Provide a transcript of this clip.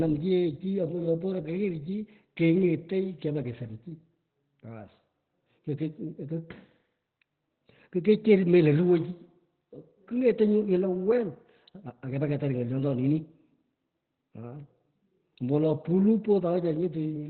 ye chi yoporo kurir chi kenyetoi kepa kesoru chi. Baas kuk ku kichir melo ruwo chi keng'etoi nyu pich lowel ake pa keter nyilyontoni. aai. Ombowelo pulur por pat wechara nyete